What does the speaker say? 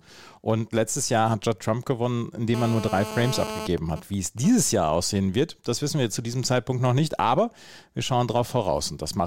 Und letztes Jahr hat Judd Trump gewonnen, indem er nur drei Frames abgegeben hat. Wie es dieses Jahr aussehen wird, das wissen wir zu diesem Zeitpunkt noch nicht, aber wir schauen drauf voraus. Und das mache